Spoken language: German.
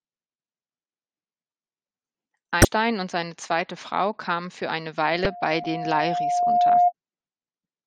Einstein und seine zweite Frau kamen für eine Weile bei den Leiris unter.